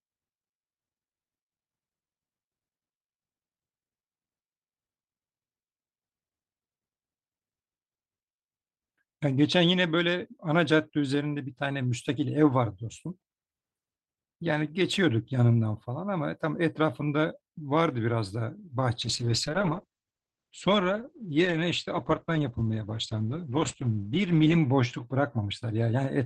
Yani geçen yine böyle ana cadde üzerinde bir tane müstakil ev vardı dostum. Yani geçiyorduk yanından falan ama tam etrafında vardı biraz da bahçesi vesaire ama sonra yerine işte apartman yapılmaya başlandı. Dostum bir milim boşluk bırakmamışlar ya. Yani